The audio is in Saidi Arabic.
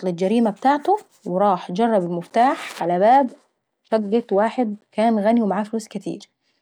للجريمة ابتاعته، ورح جرب المفتاح على باب شقة واحد كان غني وكان معاه فلوس كاتير.